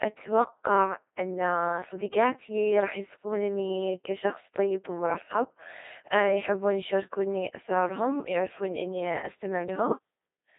اتوقع ان صديقاتي رح يصيفونني كشخص طيب و مرحب يحبون يشاركوني اسراهم يعرفون اني استمع لهم